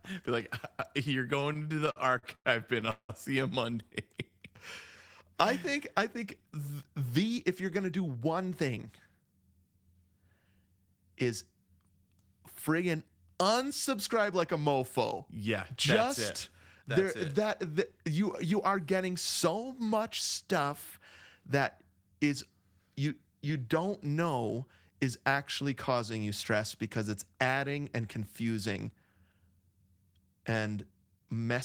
Be like, uh, uh, you're going to the archive bin. I'll see you Monday. I think I think the if you're going to do one thing is friggin' unsubscribe like a mofo. Yeah, just that's it. That's there, it. that the, you you are getting so much stuff that is you you don't know is actually causing you stress because it's adding and confusing and messing